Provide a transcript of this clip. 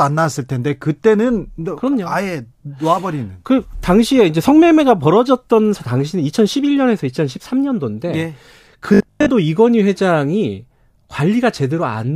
안 나왔을 텐데 그때는 그럼요. 아예 놓아버리는. 그 당시에 이제 성매매가 벌어졌던 당시는 2011년에서 2013년도인데 예. 그때도 이건희 회장이 관리가 제대로 안